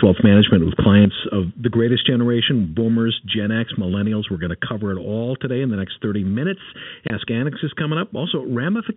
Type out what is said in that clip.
Wealth Management with clients of the greatest generation, boomers, Gen X, millennials. We're going to cover it all today in the next 30 minutes. Ask Annex is coming up. Also, ramifications